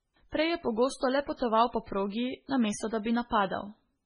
Prej je pogosto le potoval po progi, namesto da bi napadal.